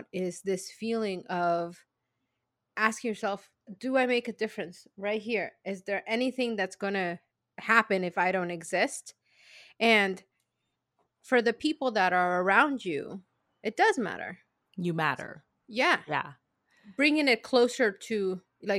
is this feeling of ask yourself do i make a difference right here is there anything that's going to happen if i don't exist and for the people that are around you it does matter you matter yeah yeah bringing it closer to like